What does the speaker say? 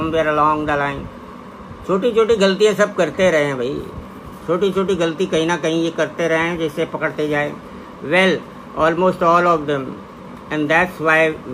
somewhere along the line छोटी छोटी गलतियाँ सब करते रहे हैं भाई छोटी छोटी गलती कहीं ना कहीं ये करते रहे हैं जिससे पकड़ते जाए well almost all of them that's Y